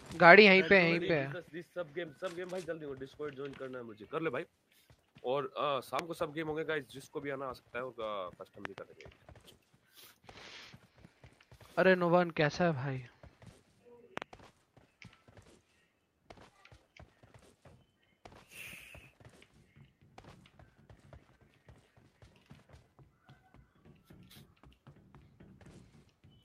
गाड़ी यहीं पे यहीं पे है सब गेम सब गेम भाई जल्दी हो डिस्कॉर्ड ज्वाइन करना है मुझे कर ले भाई और शाम को सब गेम होंगे गाइस जिसको भी आना आ सकता है और कस्टम भी कर लेंगे अरे नोवान कैसा है भाई